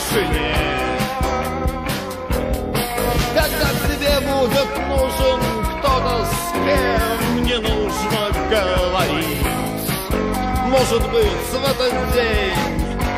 тишине Когда тебе будет нужен кто-то, с кем не нужно говорить Может быть, в этот день